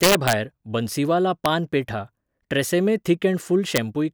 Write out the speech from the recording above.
तेभायर, बन्सीवाला पान पेठा, ट्रॅसेमे थिक अँड फुल्ल शॅम्पूय काड.